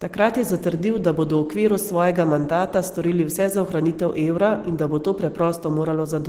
Takrat je zatrdil, da bodo v okviru svojega mandata storili vse za ohranitev evra in da bo to preprosto moralo